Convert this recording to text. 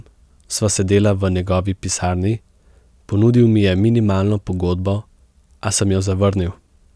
sva sedela v njegovi pisarni, ponudil mi je minimalno pogodbo, a sem jo zavrnil.